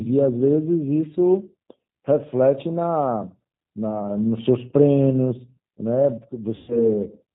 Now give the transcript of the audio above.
e às vezes isso reflete na, na nos seus prêmios, né? Porque Você,